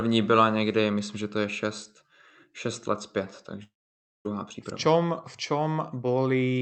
první byla někde, myslím, že to je 6, 6 let zpět, takže druhá příprava. V čom, v čom boli